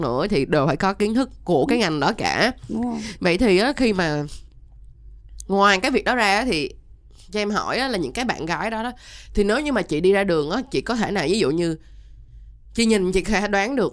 nữa thì đều phải có kiến thức của cái ngành đó cả đúng rồi. vậy thì á, khi mà ngoài cái việc đó ra thì cho em hỏi là những cái bạn gái đó đó thì nếu như mà chị đi ra đường á chị có thể nào ví dụ như chị nhìn chị có đoán được